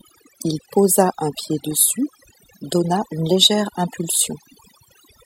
Il posa un pied dessus, donna une légère impulsion.